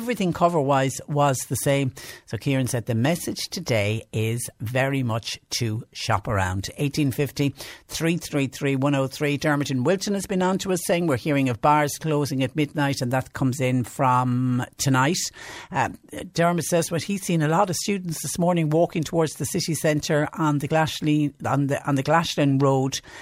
Everything cover wise was the same. So Kieran said the message today is very much to shop around. 1850 333 103. Dermot Wilton has been on to us saying we're hearing of bars closing at midnight, and that comes in from tonight. Uh, Dermot says what he's seen a lot of students this morning walking towards the city centre on the Glasheen, on the on the Road